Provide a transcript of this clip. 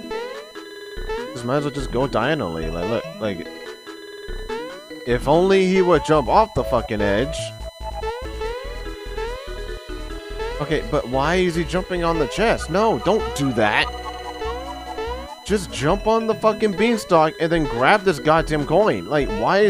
Just might as well just go diagonally. Like, look, like... If only he would jump off the fucking edge. Okay, but why is he jumping on the chest? No, don't do that. Just jump on the fucking beanstalk and then grab this goddamn coin. Like, why is